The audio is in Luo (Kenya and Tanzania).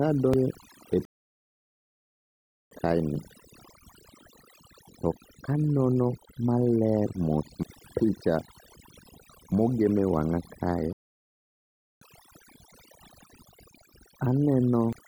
kadonje e kae ni, to kanono maler mos picha mogem e wang'a kae. Aneno